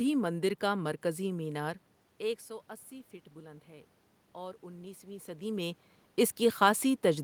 مندر کا مرکزی مینار ایک سو اسی فٹ بلند ہے اور انیس ویں صدی میں اس کی خآصی